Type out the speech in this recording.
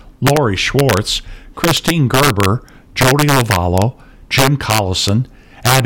Laurie Schwartz, Christine Gerber, Jody Lavallo, Jim Collison, Abby